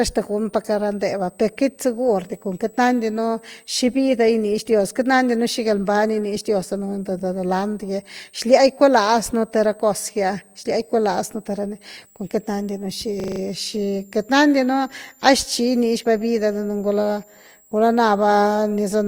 hasta gun pack ara nde va, per queity segur di per com queity nandi´un xi vida ginix dios queity nandi nú xi galbani ginix dios danun de deland gy xlia gicualaz nú th ra cos gy’a, xlia gicualaznu th ra ni, com queity nandinu xi-xi, queity nandinu archi ginix va vida danun gula, gula na va nicla